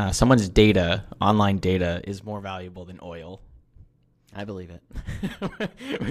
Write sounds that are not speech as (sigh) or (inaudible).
uh, someone's data, online data, is more valuable than oil. I believe it, (laughs)